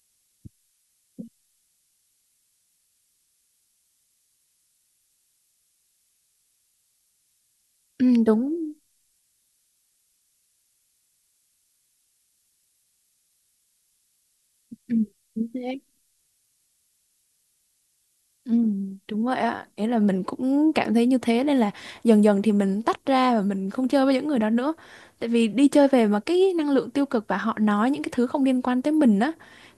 ừ, đúng ừ, đúng thế Ừ, đúng vậy ạ. nghĩa là mình cũng cảm thấy như thế nên là dần dần thì mình tách ra và mình không chơi với những người đó nữa. Tại vì đi chơi về mà cái năng lượng tiêu cực và họ nói những cái thứ không liên quan tới mình á,